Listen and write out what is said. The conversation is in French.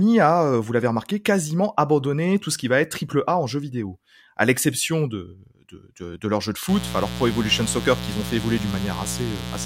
a, euh, vous l'avez remarqué, quasiment abandonné tout ce qui va être AAA en jeu vidéo, à l'exception de de, leur jeu de foot, enfin leur Pro Evolution Soccer qu'ils ont fait évoluer d'une manière assez, euh, assez